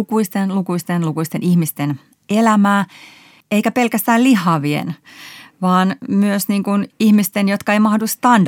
lukuisten, lukuisten, lukuisten ihmisten elämää, eikä pelkästään lihavien, vaan myös niin kuin ihmisten, jotka ei mahdu